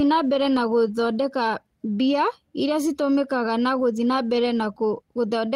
na mbere na gũthondeka mbia iria citũmĩkaga na gũthi na mbere na gũthondeka